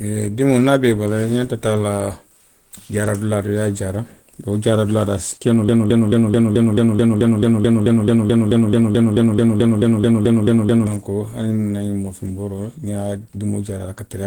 E dimiŋo niŋ a be i bala, i ňanta taa la jaarali dulaa to i ye a jaara. Wo jaarali dulaa to. a si ke noo hani nna ňiŋ moofiŋ booroolu niŋ i ye dimiŋo jaara a la, a ka tariyaa